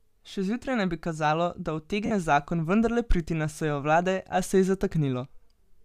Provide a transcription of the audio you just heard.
Še zjutraj naj bi kazalo, da utegne zakon vendarle priti na sejo vlade, a se je zataknilo.